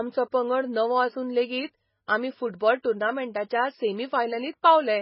आमचो पंगड नवो आसून लेगीत आमी फुटबॉल टूर्नामेंटाच्या सॅमी फायनलींत पावले.